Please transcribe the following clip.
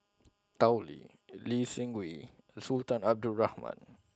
Tao Li Lee Seng Wee and Sultan Abdul Rahman